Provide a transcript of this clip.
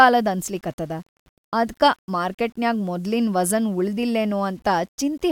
ಅನ್ಸ್ಲಿಕತ್ತದ, ಅದ್ಕಾ ಮಾರ್ಕೆಟ್ನಾಗ್ ಮೊದ್ಲಿನ್‌ ವಜ಼ನ್‌ ಉಳಿದಿಲ್ಲೇನೊ ಅಂತ‌ ಚಿಂತಿ